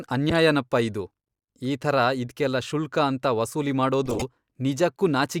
ಅನ್ಯಾಯನಪ್ಪ ಇದು.. ಈ ಥರ ಇದ್ಕೆಲ್ಲ ಶುಲ್ಕ ಅಂತ ವಸೂಲಿ ಮಾಡೋದು ನಿಜಕ್ಕೂ